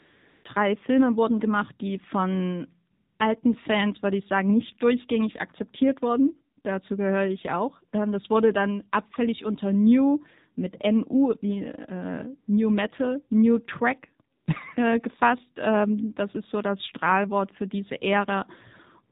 Drei Filme wurden gemacht, die von alten Fans, würde ich sagen, nicht durchgängig akzeptiert wurden. Dazu gehöre ich auch. Ähm, das wurde dann abfällig unter New mit NU wie äh, New Metal, New Track äh, gefasst. Ähm, das ist so das Strahlwort für diese Ära.